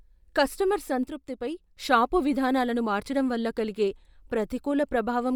customer సంతృప్తిపై shop విధానాలను మార్చడం వల్ల కలిగే ప్రతికూల ప్రభావం